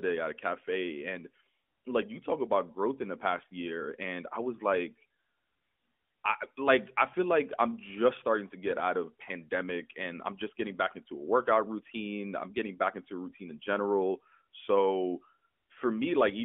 at a cafe, and like you talk about growth in the past year, and I was like, I like I feel like I'm just starting to get out of pandemic, and I'm just getting back into a workout routine. I'm getting back into a routine in general. So for me, like even